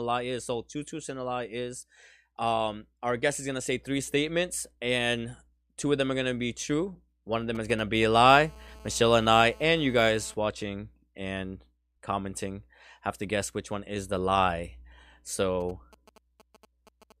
lie is. So two truths and a lie is um our guest is gonna say three statements and two of them are gonna be true. One of them is gonna be a lie. Michelle and I and you guys watching and commenting have to guess which one is the lie. So